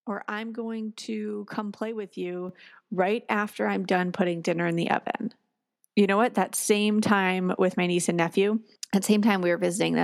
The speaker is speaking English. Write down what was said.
Or I'm going to come play with you right after I'm done putting dinner in the oven. You know what? That same time with my niece and nephew, at the same time we were visiting them,